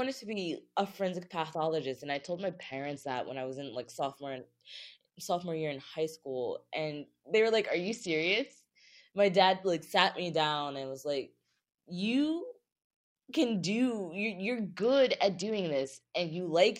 wanted to be a forensic pathologist, and I told my parents that when I was in like sophomore and sophomore year in high school, and they were like, "Are you serious?" My dad like sat me down and was like, "You can do you're good at doing this and you like